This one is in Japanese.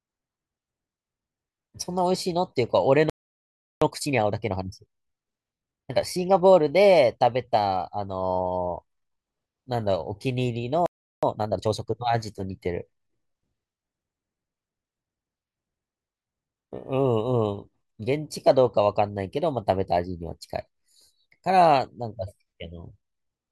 そんな美味しいのっていうか、俺の口に合うだけの話。なんか、シンガポールで食べた、あのーなんだろう、お気に入りの、なんだろう、朝食の味と似てる。ううんうん。現地かどうかわかんないけど、まあ、食べた味には近い。から、なんか、あの、